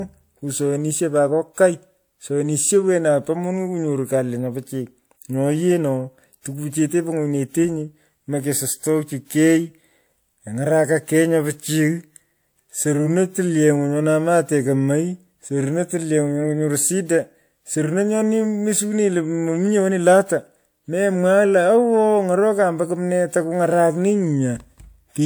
kusoyonisho pa kokai wena apa moniny’eku nyetu kalya nyo pichiy. Nyo yee no. tukuu chete po ny’winyineteny mokesostochiy kei. keny’ara kei nyo pichiy. soruno tilyeny’u nyona amate kemei. soruno tilyeng’u nyo konyeru shida. soruno nyoni mesuwinenyi lo mominye woni lota. Memwagh lo awoo ng’erokon ombo kumnee toku ng’arak nee nyuu nyaa.